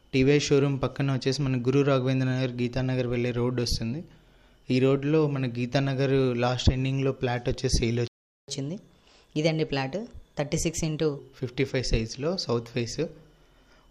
టీవీఐ showroom పక్కన వచ్చేసి మన గురు రాఘవేంద్ర నగర్ గీతానగర్ వెళ్ళే రోడ్డు వస్తుంది ఈ రోడ్లో మన గీతానగర్ లాస్ట్ ఎండింగ్లో ప్లాట్ వచ్చే సేల్ వచ్చింది ఇదండి plot thirty six into fifty five సైజ్లో సౌత్ ఫేస్